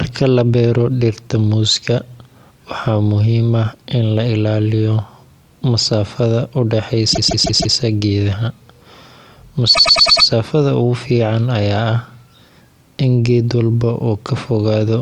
Marka la beero dhirta muuska, waxaa muhiim ah in la ilaaliyo masaafada u dhaxaysa geedaha. Masaafada ugu fiican ayaa ah in geed walba uu ka fogaado